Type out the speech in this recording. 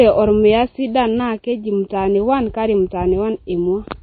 ormuya sidan naa keji mtaani-1 KARI Mtaani-1 emua